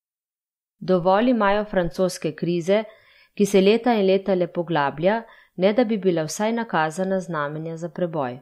Dovolj imajo francoske krize, ki se leta in leta le poglablja, ne da bi bila vsaj nakazana znamenja za preboj.